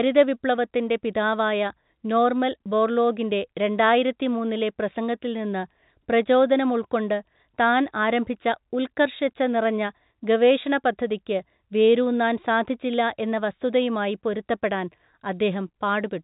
ഹരിതവിപ്ലവത്തിന്റെ പിതാവായ നോർമൻ ബോർലോഗിന്റെ രണ്ടായിരത്തിമൂന്നിലെ പ്രസംഗത്തിൽ നിന്ന് പ്രചോദനം ഉൾക്കൊണ്ട് താൻ ആരംഭിച്ച ഉല്‍ക്കര്‍ഷച്ഛ നിറഞ്ഞ ഗവേഷണ പദ്ധതിക്ക് വേരൂന്നാൻ സാധിച്ചില്ല എന്ന വസ്തുതയുമായി പൊരുത്തപ്പെടാൻ അദ്ദേഹം പാടുപെട്ടു.